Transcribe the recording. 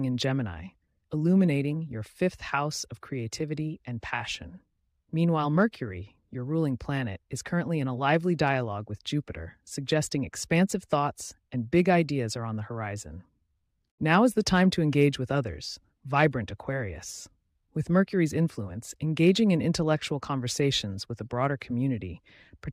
in Gemini, illuminating your fifth house of creativity and passion. Meanwhile, Mercury, your ruling planet, is currently in a lively dialogue with Jupiter, suggesting expansive thoughts and big ideas are on the horizon. Now is the time to engage with others, vibrant Aquarius. With Mercury's influence, engaging in intellectual conversations with a broader community,